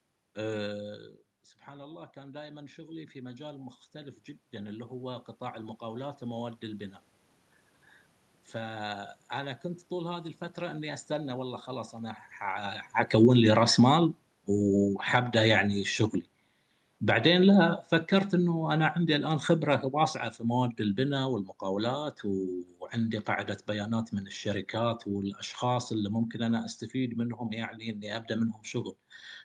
أه سبحان الله كان دائما شغلي في مجال مختلف جدا اللي هو قطاع المقاولات ومواد البناء فأنا كنت طول هذه الفترة أني أستنى والله خلاص أنا ح- حكون لي رأس مال وحبدأ يعني شغلي بعدين لا فكرت انه انا عندي الان خبره واسعه في مواد البناء والمقاولات وعندي قاعده بيانات من الشركات والاشخاص اللي ممكن انا استفيد منهم يعني اني ابدا منهم شغل.